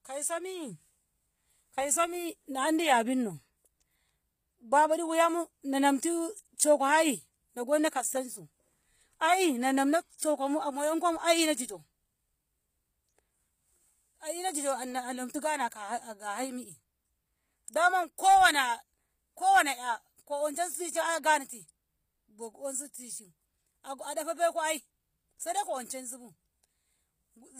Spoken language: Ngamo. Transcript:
Kauso mi kauso mi in andi yabinno babaɗi wuyanmu na namtu coka hai nagonna kaccesu ai na namno cokamu ai a ina jijo, a ina jijo la- lamto gani aka hai mi'i, daman kowane kowane 'ya ko anshensu tishe a ganati boko ansu tishe ai a da'afa beko ai saidai ko onshensu bu